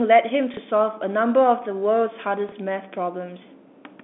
led him to solve a number of the world's hardest maths problems